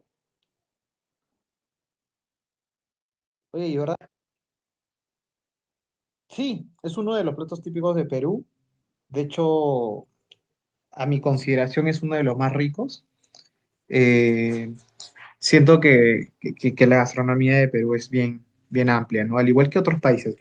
Oye, ¿y verdad? Sí, es uno de los platos típicos de Perú. De hecho, a mi consideración es uno de los más ricos. Eh, siento que, que- que la gastronomía de Perú es bien, bien amplia, ¿no? Al igual que otros países,